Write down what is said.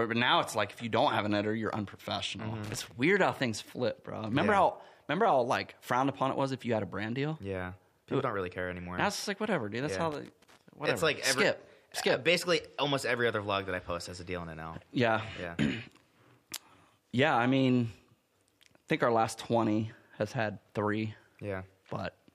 But, now it's like if you don't have an editor, you're unprofessional. Mm-hmm. It's weird how things flip, bro. Remember yeah. how remember how like frowned upon it was if you had a brand deal? Yeah. People don't really care anymore. Now it's just like whatever, dude. That's yeah. how they whatever. It's like every, skip. Skip. Uh, basically almost every other vlog that I post has a deal in it now. Yeah. Yeah. yeah, I mean I think our last twenty has had three. Yeah. But